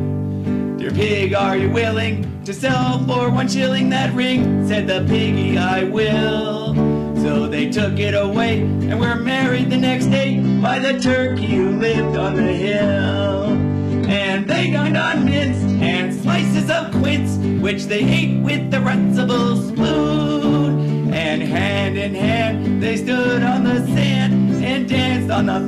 Pig, are you willing to sell for one shilling that ring? Said the piggy, I will. So they took it away and were married the next day by the turkey who lived on the hill. And they dined on mince and slices of quince, which they ate with the runcible spoon. And hand in hand they stood on the sand and danced on the